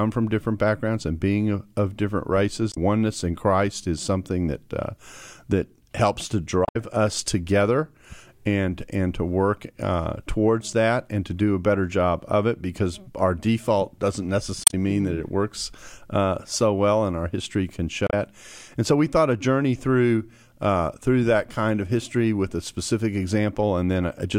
from different backgrounds and being of, of, different races, oneness in Christ is something that uh, that helps to drive us together and and to work uh, towards that and to do a better job of it because our default doesn't necessarily mean that it works uh, so well and our history can show that and so we thought a journey through uh, through that kind of history with a specific example and then a, just